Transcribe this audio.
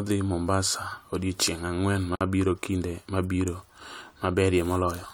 modhi mombasa odiechieng' ang'wen mabiro kinde mabiro maberie moloyo